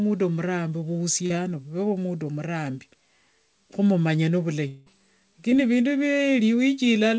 muda mrambi vukhusiano vuve vwa muda murambi. Khimumanyane vulai lakini vindu vya liwithi lala